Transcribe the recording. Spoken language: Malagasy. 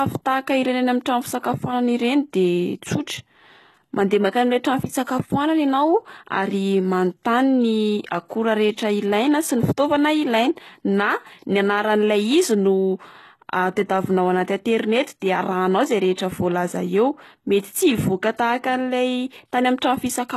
tahaka ireny any amin'ny trano fisakafoanana ireny de tsotra: mande mankany amin'ilay trano fisakafoanana ianao ary manontany ny akora rehetra ilaina sy ny fitaovana ilaina na ny anaran'ilay izy no a tedavinao any anaty aterineto de arahanao izay rehetra voalaza eo, mety tsy hivoaka tahakan'ilay tany amin'ny trano